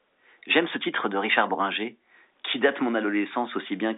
J'aime ce titre de Richard Boringer, qui date mon adolescence aussi bien